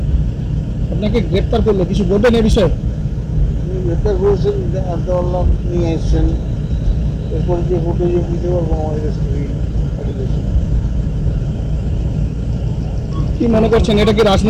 আপনাকে গ্রেপ্তার করলো কিছু বলবেন এ বিষয়ে গ্রেপ্তার করেছেন জানতে পারলাম নিয়ে এসছেন এরপরে যে ফুটেজে দিতে পারবো আমাদের কি মনে করছেন এটা কি